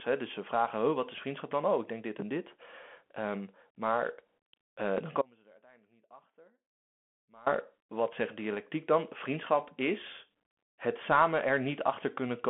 Hè? Dus ze vragen, wat is vriendschap dan? Oh, ik denk dit en dit. Ehm, maar eh, dan komen Maar wat zegt dialectiek dan? Vriendschap is het samen er niet achter kunnen